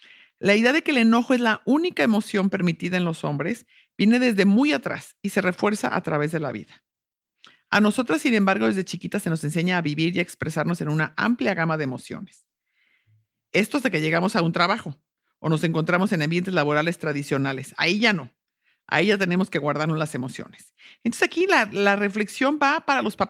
La idea de que el enojo es la única emoción permitida en los hombres viene desde muy atrás y se refuerza a través de la vida. A nosotras, sin embargo, desde chiquitas se nos enseña a vivir y a expresarnos en una amplia gama de emociones. Esto hasta que llegamos a un trabajo o nos encontramos en ambientes laborales tradicionales. Ahí ya no. Ahí ya tenemos que guardarnos las emociones. Entonces aquí la, la reflexión va para los